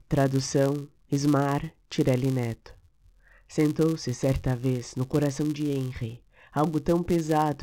tradução Ismar Tirelli Neto. Sentou-se certa vez no coração de Henry, algo tão pesado